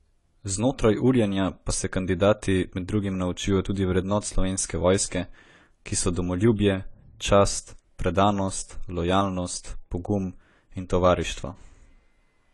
Znotraj urjenja pa se kandidati med drugim naučijo tudi vrednot Slovenske vojske, ki so domoljubje, čast, predanost, lojalnost, pogum in tovarištvo.